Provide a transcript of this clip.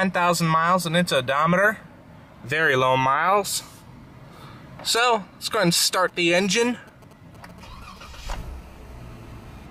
9,000 miles on its odometer. Very low miles. So, let's go ahead and start the engine.